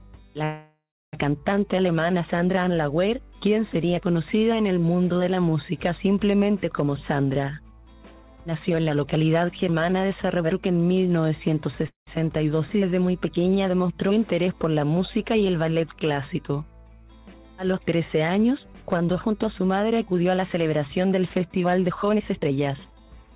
La cantante alemana Sandra Anlauer, quien sería conocida en el mundo de la música simplemente como Sandra. Nació en la localidad germana de Sarrebruck en 1962 y desde muy pequeña demostró interés por la música y el ballet clásico. A los 13 años, cuando junto a su madre acudió a la celebración del Festival de Jóvenes Estrellas,